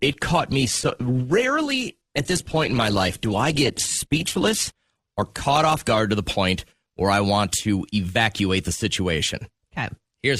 it caught me so rarely at this point in my life do I get speechless or caught off guard to the point where I want to evacuate the situation. Okay. Here's